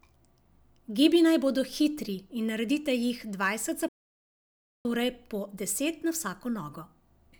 Gibi naj bodo hitri in naredite jih dvajset torej po deset na vsako nogo.